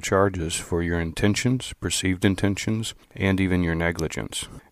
charges for your intentions, perceived intentions, and even your negligence.